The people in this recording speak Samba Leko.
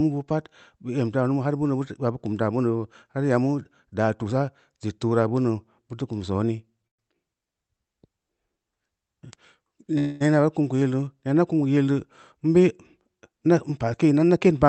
bu pad bu em taa numu har yabu kum taa bonoo, har yamu daa tusa zed toora beaneuo butu kum sooni neena i teu kum keu yillo, yana kum yilleu nbe n pa’ keena na keen